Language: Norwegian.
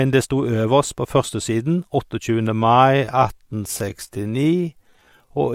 det sto øverst på førstesiden 28. mai 1869, og